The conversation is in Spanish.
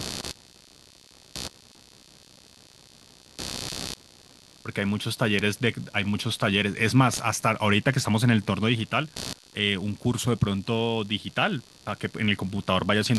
porque hay muchos talleres de, hay muchos talleres. Es más, hasta ahorita que estamos en el entorno digital, eh, un curso de pronto digital, para que en el computador vaya haciendo